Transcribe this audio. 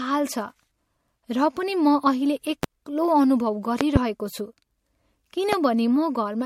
विशाल छ र पनि म अहिले एक्लो अनुभव गरिरहेको छु किनभने म घरमा